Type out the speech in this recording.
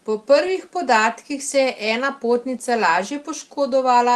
Po prvih podatkih se je ena potnica lažje poškodovala,